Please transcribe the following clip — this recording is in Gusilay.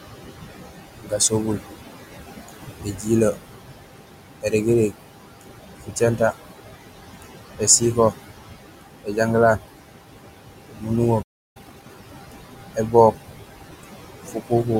gasobul, éjilee, érigirig, fujinta, ésiko, éjangilaan, émunduŋo, ébook, fukuku,